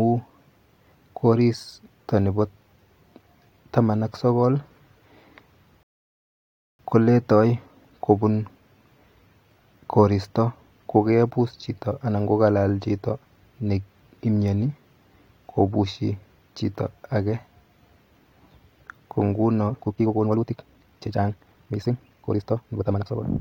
koristo nepo taman ak sokol koletoi kopun koristo kokepus chito anan kokalal chito neimyoni kopushi chito ake ko nguno ko kikokon walutik chechang mising koristo nepo taman ak sokol.